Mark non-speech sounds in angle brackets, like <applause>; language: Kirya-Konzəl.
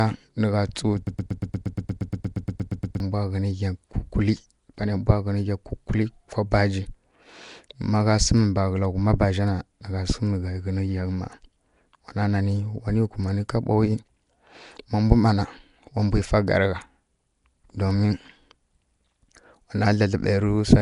nǝ gha tsǝw mbwa ghǝnǝ ghyangǝ kukulǝ panai mbwa ghǝnǝ ghyangǝ kukulǝ kwa baji. Ma gha sǝmǝ ba kǝla ghuma ba zha na nǝ sǝmǝ gha ghǝnǝ ghyangǝ mma. Má ghá nanǝ wanǝ kumanǝ kaɓowi wa mbwi fa garǝ gha domin wana dlǝdlǝɓairǝ <hesitation>